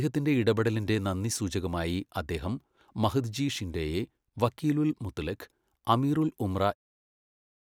അദ്ദേഹത്തിന്റെ ഇടപെടലിന്റെ നന്ദി സൂചകമായി അദ്ദേഹം മഹദ്ജി ഷിൻഡെയെ വക്കീലുൽ മുത്ലഖ്, അമീറുൽ ഉംറ എന്നീ പദവികൾ നൽകി